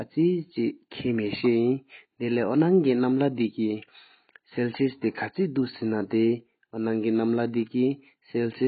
དེ་ལེགསའོ་ནང་ཀིང་ནམ་ལྷ་དེ་སེལཪིཀིཫཱསྲིསྲས་དེ་ཁ་ཆེ་དུ་སེ་ན་དེའོ་ནང་གྱི་ནམ་ལྷ་ཀེསེལེསིསིས་དེ་སིཏི་ཏེན་དི་ཀསེལེསིསིས་དི དུཀསེ་རི། དེ་ལེགསའོ་ན་ལོ་ཡང་ནིང་ཆ་ཀེ་མང་ཤུ་དེ་ཧུམ་པོ་སྐེ་ཕུ་ཀི་ཕུ་ཟིང་ཧ་ཕོ་དེ་ཐོང་ཤུ། དེ་ལེགསའོ་ནང་གྱི་སེ཭ིན་སེཽོུྷིཏིིསི ནམ་ལྷ་དགི་ནམ་ལྷ་འོ་དེ་ཁུ་དྲི་རྒྱུས༔ ༨༨